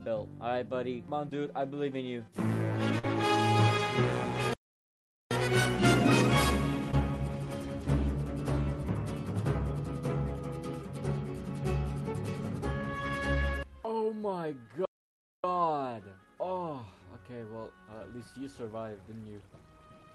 built. Alright, buddy. Come on, dude. I believe in you. Oh my god. Oh. Okay, well, uh, at least you survived, didn't you?